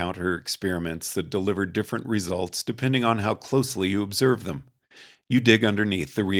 experiments that deliver different results depending on how closely you observe them. You dig underneath the